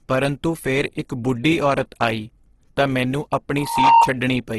ਪਰੰਤੂ ਫਿਰ ਇੱਕ ਬੁੱਢੀ ਔਰਤ ਆਈ ਤਾਂ ਮੈਨੂੰ ਆਪਣੀ ਸੀਟ ਛੱਡਣੀ ਪਈ।